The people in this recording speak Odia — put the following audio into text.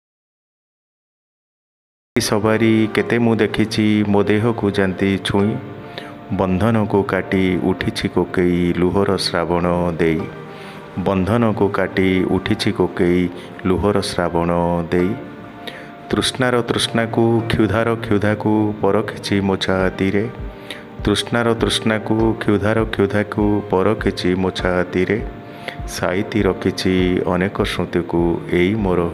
ସବାରି କେତେ ମୁଁ ଦେଖିଛି ମୋ ଦେହକୁ ଯାଆନ୍ତି ଛୁଇଁ ବନ୍ଧନକୁ କାଟି ଉଠିଛି କୋକେଇ ଲୁହର ଶ୍ରାବଣ ଦେଇ ବନ୍ଧନକୁ କାଟି ଉଠିଛି କୋକେଇ ଲୁହର ଶ୍ରାବଣ ଦେଇ ତୃଷ୍ଣାର ତୃଷ୍ଣାକୁ କ୍ଷୁଧାର କ୍ଷୁଧାକୁ ପରଖିଛି ମୋଛା ହାତୀରେ ତୃଷ୍ଣାର ତୃଷ୍ଣାକୁ କ୍ଷୁଧାର କ୍ଷୁଧାକୁ ପରଖିଛି ମୋଛା ହାତୀରେ ସାଇତି ରଖିଛି ଅନେକ ସ୍ମୃତିକୁ ଏଇ ମୋର